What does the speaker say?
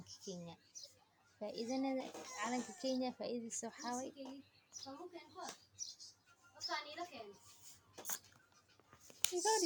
faaiidadana calankii Kenya faaiidadisa waxa